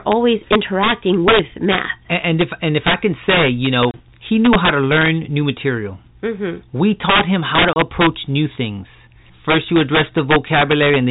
always interacting with math. And, and if and if I can say, you know, he knew how to learn new material. Mm-hmm. We taught him how to approach new things. First, you address the vocabulary and